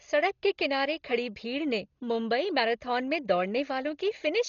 सड़क के किनारे खड़ी भीड़ ने मुंबई मैराथन में दौड़ने वालों की फिनिशिंग